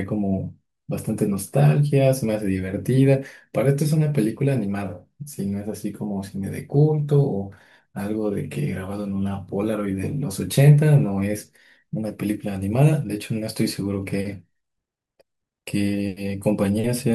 como bastante nostalgia, se me hace divertida. Para esto es una película animada, si no es así como cine de culto o algo de que grabado en una Polaroid de los 80 no es una película animada. De hecho, no estoy seguro qué compañía sea